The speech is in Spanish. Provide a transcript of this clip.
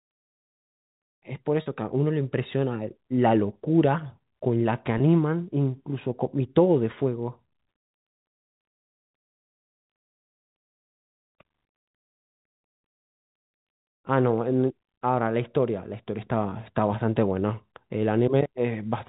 Es por eso que a uno le impresiona la locura con la que animan, incluso con, y todo de fuego. Ah, no. en- ahora, la historia. La historia está, está bastante buena. El anime es